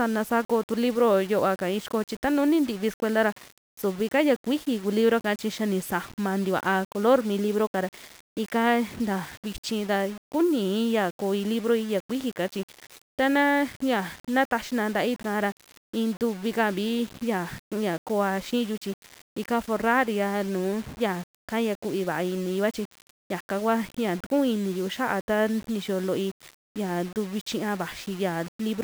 sana saa ko'o tu libro'o yova kaai xokoo chi tanuu nintivi sucuela ra, suvi'ka ya kuiji ku libroka chi xa nisama tikua color mi libro'ka ra, ika nta vichi ra kunii ya koo i'i librooi ya kuiji'ka chi tanaa ya, na taxiina ntaai takaa ra i'in tuvi kavii ya ña kooa xiiyu chi, ika forrar'yia nuu yaka, ya kuvi vaa iniyua chi yaka kua ya tukuu iniyu xa'a taa nixiyo looi ya ntuvi chiña vaxi ya libro